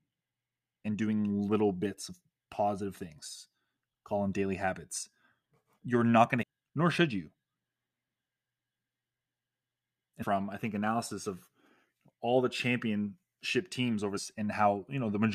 and doing little bits of positive things. Call them daily habits. You're not going to nor should you. And from, I think, analysis of all the champion ship teams over years and how, you know, the